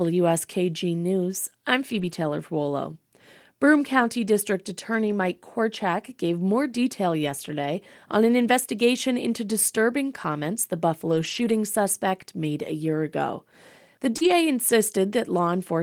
WSKG News. I'm Phoebe Taylor Vuolo. Broome County District Attorney Mike Korchak gave more detail yesterday on an investigation into disturbing comments the Buffalo shooting suspect made a year ago. The DA insisted that law enforcement